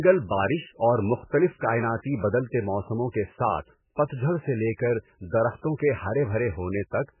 بارش اور مختلف کائناتی بدلتے موسموں کے ساتھ، پتھ جھڑ سے لے کر درختوں کے ہرے بھرے ہونے تک،